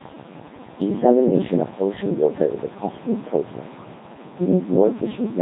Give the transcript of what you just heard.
Desalination of ocean water is a costly process, we need more efficient